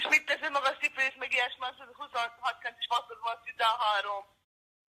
is mit teszem maga a szipész, meg ilyesmi, az 26 centis faszod van 13.